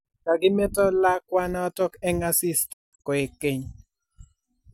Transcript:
kakimeto lakwanotok eng asista koek keny